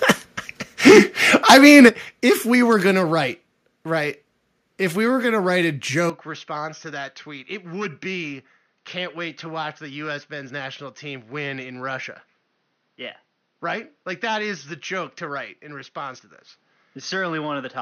I mean, if we were going to write, right, if we were going to write a joke response to that tweet, it would be can't wait to watch the U.S. men's national team win in Russia. Yeah. Right? Like, that is the joke to write in response to this. It's certainly one of the